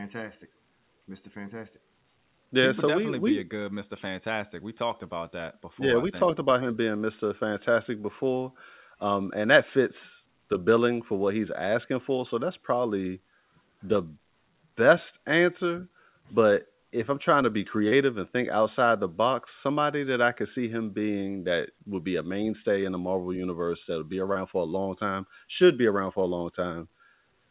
Fantastic, Mister Fantastic. Yeah, he so definitely we, we, be a good Mister Fantastic. We talked about that before. Yeah, I we think. talked about him being Mister Fantastic before, um, and that fits the billing for what he's asking for. So that's probably the best answer. But if I'm trying to be creative and think outside the box, somebody that I could see him being that would be a mainstay in the Marvel universe that would be around for a long time, should be around for a long time.